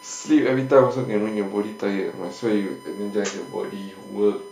sleep everytime also can make your body tired might as well you energise your body work